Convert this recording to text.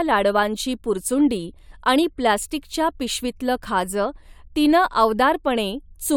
लाडवांची पुरचुंडी आणि प्लास्टिकच्या पिशवीतल खाज तिन आवदारपणे